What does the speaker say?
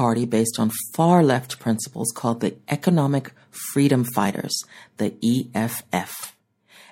party based on far left principles called the Economic Freedom Fighters, the EFF.